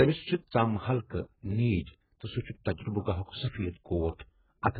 تٔمِس چِھ ژَم ہلکہٕ نیٖجۍ تہٕ سُہ چُھ تجرُبہٕ گاہُک سفید کوٹھ، اتھہٕ